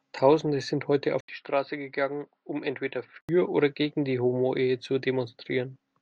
Tausende sind heute auf die Straße gegangen, um entweder für oder gegen die Homoehe zu demonstrieren.